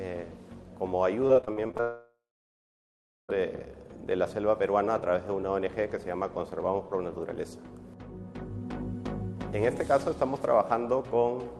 eh, como ayuda también para de, la selva peruana a través de una ONG que se llama Conservamos Pro Naturaleza. En este caso estamos trabajando con